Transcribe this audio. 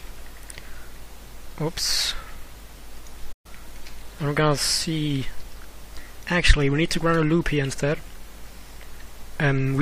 oops I'm gonna see actually we need to run a loop here instead and um,